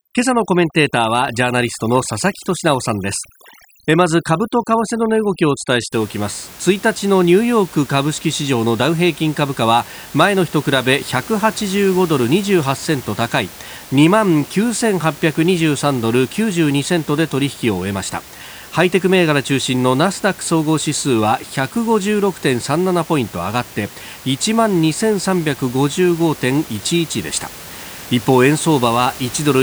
今朝のコメンテーターはジャーナリストの佐々木俊直さんですまず株と為替の値動きをお伝えしておきます1日のニューヨーク株式市場のダウ平均株価は前の日と比べ185ドル28セント高い2万9823ドル92セントで取引を終えましたハイテク銘柄中心のナスダック総合指数は156.37ポイント上がって1万2355.11でした一方円相場は1ドル